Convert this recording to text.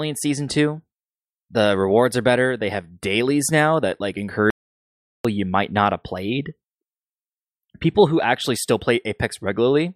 in season two. The rewards are better. They have dailies now that like encourage you might not have played. People who actually still play Apex regularly